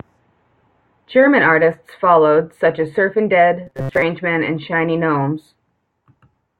German artists followed, such as Surfin' Dead, The Strangemen and Shiny Gnomes.